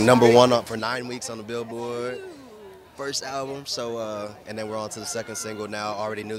number one for nine weeks on the Billboard. First album, so uh, and then we're on to the second single now. Already knew